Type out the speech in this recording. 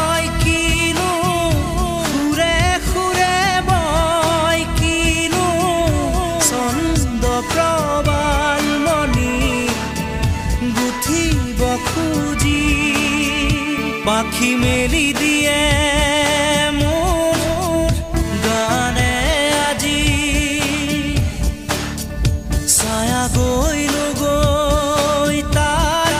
পাখি মেলি দিয়ে